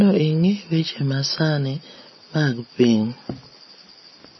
ing'e weche masani mag piny